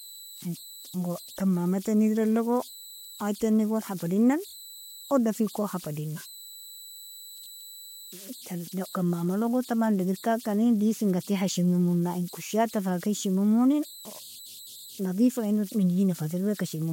- inkamamatnie adrelogo ietanigon hafadinan odafikon, hafadina tar kamamalogo taban digerkagkani deisin gati hashimimona inkoshadta fakin shimimoni nadifa ingo manjejina fa tir weka shimimoni.